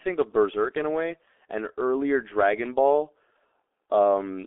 think of Berserk in a way, and earlier Dragon Ball. Um,